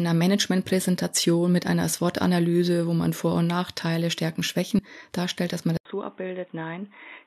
Managementpräsentation mit einer SWOT-Analyse, wo man Vor- und Nachteile, Stärken, Schwächen darstellt, dass man das so abbildet. Nein,